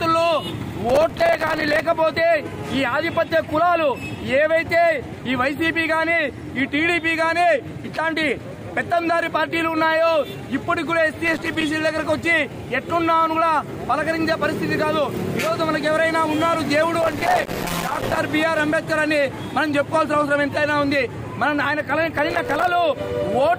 చేతుల్లో ఓట్లే కానీ లేకపోతే ఈ ఆధిపత్య కులాలు ఏవైతే ఈ వైసీపీ కానీ ఈ టీడీపీ కానీ ఇట్లాంటి పెత్తందారి పార్టీలు ఉన్నాయో ఇప్పటికి కూడా ఎస్సీ ఎస్టీ బీసీల దగ్గరకు వచ్చి అని కూడా పలకరించే పరిస్థితి కాదు ఈరోజు మనకు ఎవరైనా ఉన్నారు దేవుడు అంటే డాక్టర్ బిఆర్ అంబేద్కర్ అని మనం చెప్పుకోవాల్సిన అవసరం ఎంతైనా ఉంది మనం ఆయన కల కలిగిన కళలు